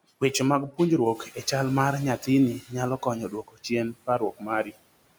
weche mag puonjruok e chal mar nyathini nyalo konyo duoko chien parruok mari